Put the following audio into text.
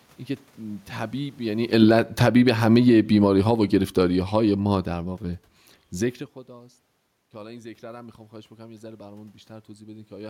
اینکه طبیب یعنی طبیب همه بیماری ها و گرفتاری های ما در واقع ذکر خداست که حالا این ذکر رو هم میخوام خواهش بکنم یه ذره برامون بیشتر توضیح بدین که آیا